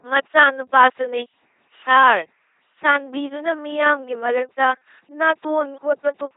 ꯃꯆꯥꯅꯨꯄꯥꯁꯨ ꯅꯤ꯫ ꯁꯥꯔ, ꯆꯥꯟꯕꯤꯗꯨꯅ ꯃꯤꯌꯥꯝꯒꯤ ꯃꯔꯛꯇ ꯅꯥꯇꯣꯟ ꯀꯣꯠꯄ